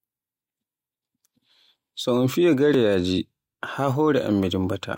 So un fiya gareyaaji haa hore am mi dimbaata